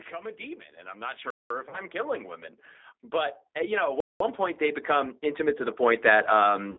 become a demon and I'm not sure if I'm killing women. But, uh, you know, at one point they become intimate to the point that, um,